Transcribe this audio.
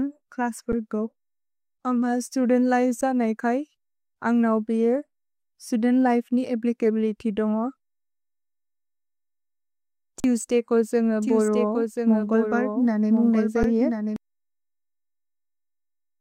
Class for गो। अम्म student life ज नैक् है। आन्ग्नव् बे ये। स्तुदेन्त् लिफे ने अप्प्लिचबिलित्य् दोन्ग। तुएस्दय् को जुन्ग् बोरेवो। मोन्गोल् बर नने उन्नै जै ये।